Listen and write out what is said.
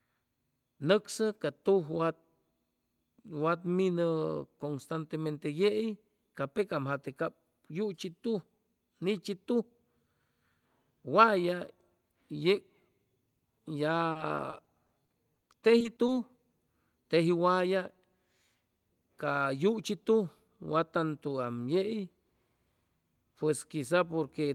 nʉcsʉ ca tuj wat wat minʉ constantemente yei ca pecam jate cap yuchi tuj nichi tuj, wayay yeg ya teji tuj, teji wayay ca yuchi tuj wa tantuam yei pues quizas porque